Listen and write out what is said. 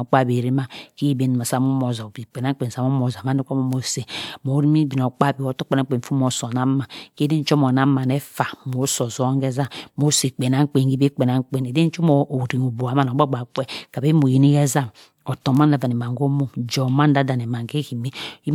igbmogkpaabi erima he bhe sah amohor igbi kpenamkpen amoh zah mando omoh sah moh rimi igbimogkpaabi khottohk kpenangkpen kho omoh soh anang maan kheden soh omoh nang mhan efa moh soh ozuuh khezam moh si kpenang kpen kibe kpenang kpen eden cho pmoh odim obua ogba gba kwe kham bi moh yini herzam ottohk wander vanny mhan ho muk joh manda uuni mhan hey himi